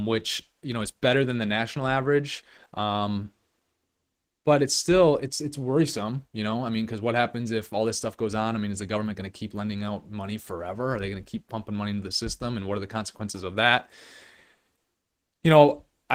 which, you know, is better than the national average. Um, but it's still it's it's worrisome you know i mean because what happens if all this stuff goes on i mean is the government going to keep lending out money forever are they going to keep pumping money into the system and what are the consequences of that you know i